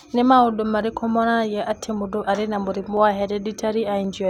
Nĩ maũndũ marĩkũ monanagia atĩ mũndũ arĩ na mũrimũ wa Hereditary